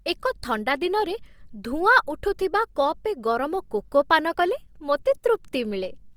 ଏକ ଥଣ୍ଡା ଦିନରେ ଧୂଆଁ ଉଠୁଥିବା କପେ ଗରମ କୋକୋ ପାନ କଲେ ମୋତେ ତୃପ୍ତି ମିଳେ।